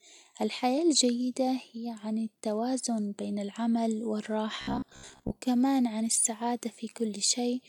الحياة الجيدة هي عن التوازن بين العمل، والراحة، و كمان عن السعادة في كل شيء